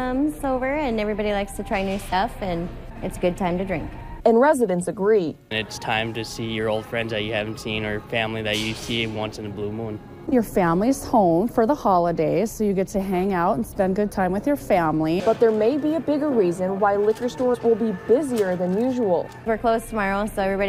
comes over and everybody likes to try new stuff and it's a good time to drink and residents agree. It's time to see your old friends that you haven't seen or family that you see once in a blue moon. Your family's home for the holidays, so you get to hang out and spend good time with your family. But there may be a bigger reason why liquor stores will be busier than usual. We're closed tomorrow, so everybody